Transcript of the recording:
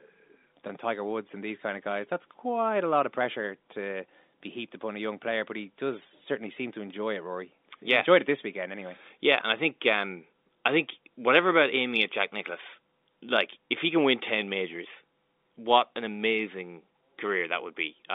than Tiger Woods and these kind of guys." That's quite a lot of pressure to be heaped upon a young player, but he does certainly seem to enjoy it, Rory. He yeah. enjoyed it this weekend anyway. Yeah, and I think um, I think whatever about aiming at Jack Nicklaus, like if he can win ten majors, what an amazing career that would be. I